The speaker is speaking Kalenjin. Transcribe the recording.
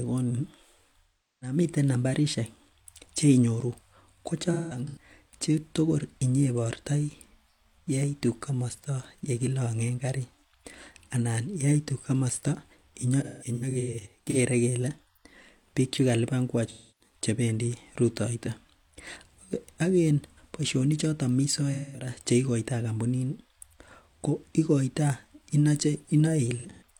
nekekonin miten nambarisiek cheinyoru ko choton chetokor inyeibortoi yeitu komosta nekilong'en karit anan yeitu komosta yenyokekere kele biik chekalipan ko chebendii rutoito ak en boisionik choton mii soet cheikoitoo kampunit ni ko ikoitoo inoe ile